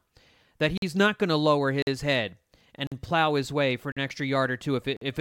that he's not going to lower his head and plow his way for an extra yard or two if, it, if